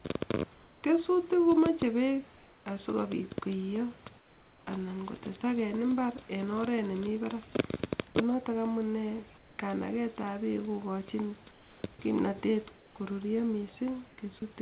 Kesutik komeche bek asikobit koiyo anan kotesak en imbar en oret nemi barak notok amunee kandeet ab bek kokochin kururyo [missing]